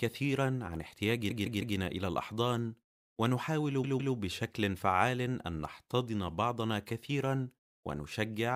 كثيرًا عن احتياجنا إلى الأحضان، ونحاول بشكل فعال أن نحتضن بعضنا كثيرًا ونشجع